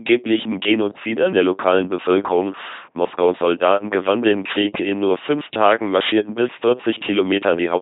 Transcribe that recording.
angeblichen Genozid an der lokalen Bevölkerung. Moskaus Soldaten gewannen den Krieg. In nur fünf Tagen marschierten bis 40 Kilometer an die